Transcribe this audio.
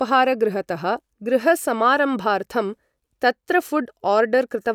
उपहारगृहतः गृहसमारम्भार्थं तत्र फु़ड् ओर्डर्